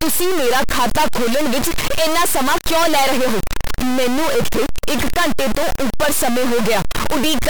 ਤੁਸੀਂ ਮੇਰਾ ਖਾਤਾ ਖੋਲ੍ਹਣ ਵਿੱਚ ਇੰਨਾ ਸਮਾਂ ਕਿਉਂ ਲੈ ਰਹੇ ਹੋ? ਮੈਨੂੰ ਇੱਥੇ ਇੱਕ ਘੰਟੇ ਤੋਂ ਉੱਪਰ ਸਮੇਂ ਹੋ ਗਿਆ ਉਡੀਕ